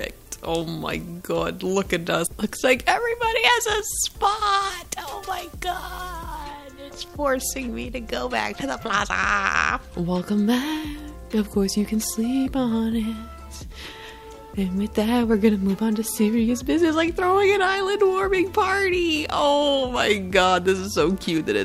Oh my god, look at us. Looks like everybody has a spot. Oh my god. It's forcing me to go back to the plaza. Welcome back. Of course, you can sleep on it. And with that, we're gonna move on to serious business, like throwing an island warming party. Oh my god, this is so cute that